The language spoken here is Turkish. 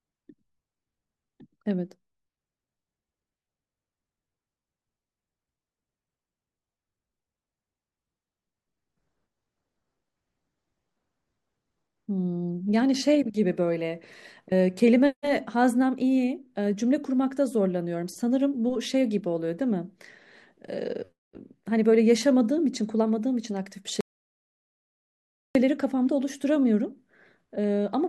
Evet. Hmm, Yani şey gibi böyle e, kelime haznem iyi, e, cümle kurmakta zorlanıyorum. Sanırım bu şey gibi oluyor, değil mi? E, hani böyle yaşamadığım için, kullanmadığım için aktif bir şekilde cümleleri kafamda oluşturamıyorum. E, ama